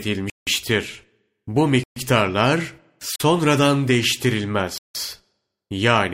edilmiştir. Bu miktarlar sonradan değiştirilmez. Yani